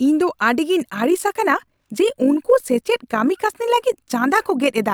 ᱤᱧᱫᱚ ᱟᱹᱰᱤᱜᱤᱧ ᱟᱹᱲᱤᱥ ᱟᱠᱟᱱᱟ ᱡᱮ ᱩᱱᱠᱩ ᱥᱮᱪᱮᱫ ᱠᱟᱹᱢᱤ ᱠᱟᱹᱥᱱᱤ ᱞᱟᱹᱜᱤᱫ ᱪᱟᱸᱫᱟ ᱠᱚ ᱜᱮᱫ ᱮᱫᱟ